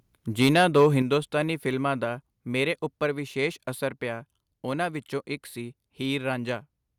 ਜਿਨ੍ਹਾਂ ਦੋ ਹਿੰਦੁਸਤਾਨੀ ਫਿਲਮਾਂ ਦਾ ਮੇਰੇ ਉਪਰ ਵਿਸ਼ੇਸ਼ ਅਸਰ ਪਿਆ, ਉਹਨਾਂ ਵਿਚੋਂ ਇਕ ਸੀ, ਹੀਰ ਰਾਂਝਾ.